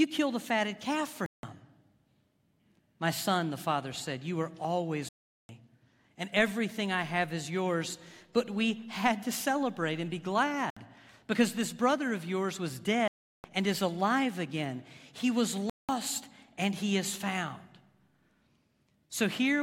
you kill the fatted calf for My son, the father said, You are always me and everything I have is yours. But we had to celebrate and be glad because this brother of yours was dead and is alive again. He was lost and he is found. So here